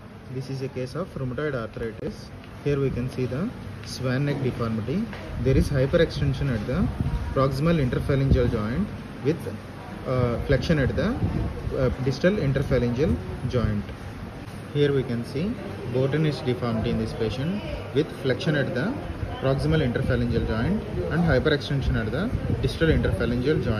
This is a case of rheumatoid arthritis. Here we can see the swan neck deformity. There is hyperextension at the proximal interphalangeal joint with uh, flexion at the uh, distal interphalangeal joint. Here we can see boutonniere deformity in this patient with flexion at the proximal interphalangeal joint and hyperextension at the distal interphalangeal